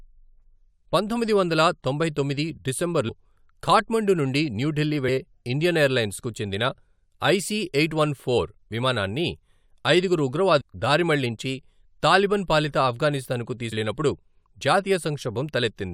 పంతొమ్మిది వందల తొంభై తొమ్మిది డిసెంబర్ ఖాట్మండు నుండి న్యూ ఢిల్లీ వెళ్ళే ఇండియన్ ఎయిర్ లైన్స్ కు చెందిన ఐసి ఎయిట్ వన్ ఫోర్ విమానాన్ని ఐదుగురు ఉగ్రవాదులు దారిమళ్లించి తాలిబన్ పాలిత అఫ్గానిస్తాన్ కు తీసుకెళ్లినప్పుడు జాతీయ సంక్షోభం తలెత్తింది.